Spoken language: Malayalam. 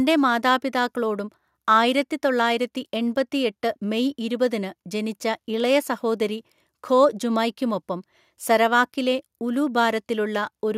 മാതാപിതാക്കളോടും ആയിരത്തിതൊള്ളായിരത്തിഎണ്‍പത്തിഎട്ട് മെയ് ഇരുപതിന് ജനിച്ച ഇളയ സഹോദരി ഖോ ജുമൈയ്‌ക്കുമൊപ്പം സരവാക്കിലെ ഉലു ബാരത്തിലുള്ള ഒരു